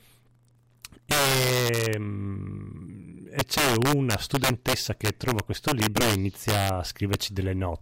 E, mm, e c'è una studentessa che trova questo libro e inizia a scriverci delle note